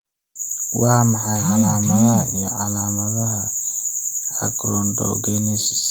Waa maxay calaamadaha iyo calaamadaha Achondrogenesis?